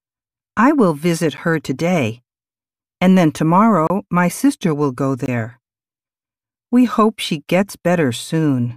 I will visit her today, and then tomorrow my sister will go there. We hope she gets better soon.